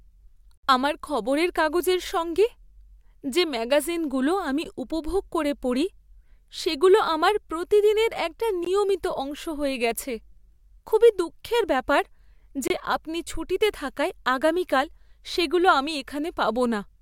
আমার খবরের কাগজের সঙ্গে যে ম্যাগাজিনগুলো আমি উপভোগ করে পড়ি সেগুলো আমার প্রতিদিনের একটা নিয়মিত অংশ হয়ে গেছে। খুবই দুঃখের ব্যাপার যে আপনি ছুটিতে থাকায় আগামীকাল সেগুলো আমি এখানে পাব না।